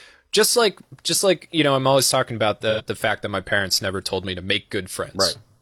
just like just like you know i'm always talking about the the fact that my parents never told me to make good friends right